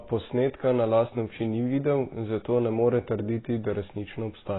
posnetka na lastne oči ni videl, zato ne more trditi, da resnično obstaja.